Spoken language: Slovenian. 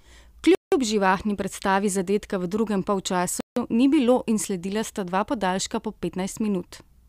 Kljub živahni predstavi zadetka v drugem polčasu ni bilo in sledila sta dva podaljška po petnajst minut.